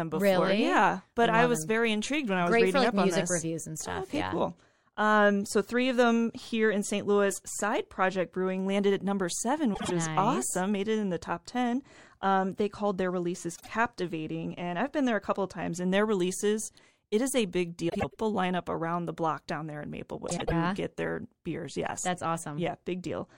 before. Really? Yeah, but I, was very intrigued when I was Great reading for, like, up on music reviews and stuff. Oh, okay, yeah. cool. Um, so three of them here in St. Louis. Side Project Brewing landed at number seven, which nice. is awesome. Made it in the top ten. Um, they called their releases captivating, and I've been there a couple of times. And their releases, it is a big deal. People line up around the block down there in Maplewood yeah. to get their beers. Yes, that's awesome. Yeah, big deal.